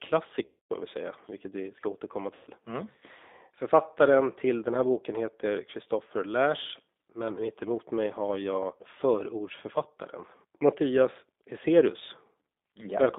klassiker får vi säga, vilket vi ska återkomma till. Mm. Författaren till den här boken heter Christopher Lash, men mitt emot mig har jag förordsförfattaren Mattias Eserius. Ja. Välkommen!